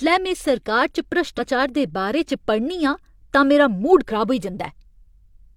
में सरकार च भ्रश्टाचार दे बारे च पढ़नी आं तां मेरा मूड खराब होई जंदा ऐ।